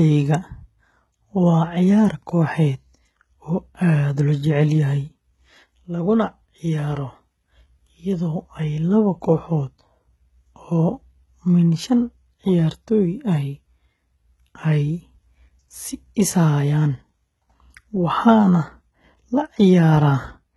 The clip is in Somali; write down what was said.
koleyga waa ciyaar kooxeed oo aad loo jecel yahay, laguna ciyaaro iyadoo ay laba kooxood oo min shan ciyaartoy ahi ay is hayaaan, waxaana la ciyaaraa